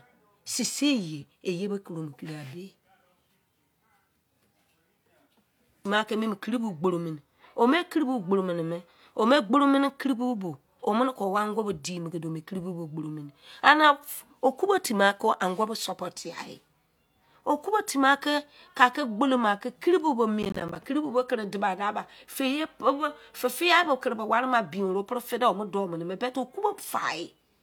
seisei iye bo kọro mo kiri a bọ e ma kini kiri bọ gboro mẹnẹ o mẹ kiri bọ gboro mẹnẹ mẹ o mẹ gboro mẹnẹ kiri bọ mẹ o mene ke wan ongu bọ ke de mẹ donẹ mo kiri bọ gboro mẹne ariẹ okubo timi akọ angu bọ supporti ya okubo timi akẹ ka ke gbolo mo akẹ kiri bọ bọ mien nẹ ba kiri bọ bọ kẹrẹ di ba da ba fẹyẹ pẹpọ fe figi bo kere ware ma bain wọ prefe de wọ mọ dọu mẹnẹ me but okubo fa e,